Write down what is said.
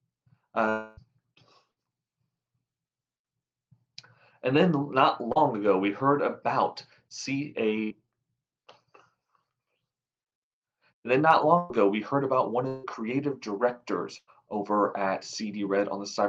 uh, And then not long ago, we heard about CA. And then not long ago, we heard about one creative directors over at CD Red on the